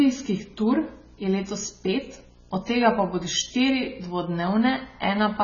Študijskih tur je letos pet, od tega bodo štiri dvodnevne, ena